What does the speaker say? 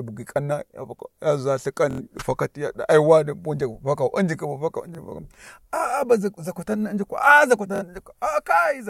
buggi ƙanna ya faka ya ʒa lthiƙan ɗi fakati ya ɗa ai wane in njukhi bu fakau unjukhi bu fakau a a baʒin ʒakwatan ni u'njukwa a'a ʒakwatan ni u'njukwa a'a kai hyi